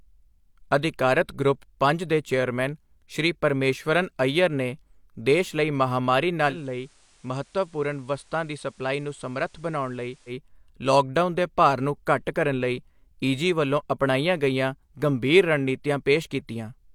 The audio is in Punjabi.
ਅਧਿਕਾਰਤ ਗਰੁੱਪ ਪੰਜ ਦੇ ਚੇਅਰਮੈਨ ਸ਼੍ਰੀ ਪਰਮੇਸ਼ਵਰਨ ਅਈਅਰ ਨੇ ਦੇਸ਼ ਲਈ ਮਹਾਮਾਰੀ ਨਾਲ ਲੜਨ ਲਈ ਮਹੱਤਵਪੂਰਨ ਵਸਤਾਂ ਦੀ ਸਪਲਾਈ ਨੂੰ ਸਮਰੱਥ ਬਣਾਉਣ ਲਈ ਲੌਕਡਾਊਨ ਦੇ ਭਾਰ ਨੂੰ ਘੱਟ ਕਰਨ ਲਈ ਈਜੀ ਵੱਲੋਂ ਅਪਣਾਈਆਂ ਗਈਆਂ ਗੰਭੀਰ ਰਣਨੀਤੀਆਂ ਪੇਸ਼ ਕੀਤੀਆਂ।